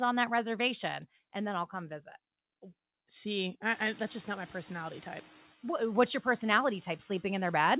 on that reservation, and then I'll come visit. See, I, I, that's just not my personality type. What's your personality type? Sleeping in their bed?